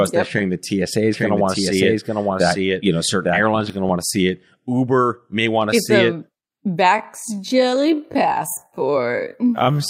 yep. they're saying the TSA is going to want to see it, that you know certain airlines are going to want to see it, Uber may want to see a- it. Vax jelly passport. I'm